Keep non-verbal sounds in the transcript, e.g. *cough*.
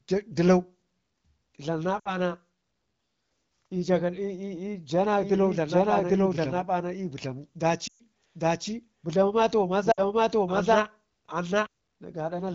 dikau dlamna bana jaa na budlamu na aci dlau dlamna bana *hesitation* i'budlamu daci budlamu mato maza anna gaada na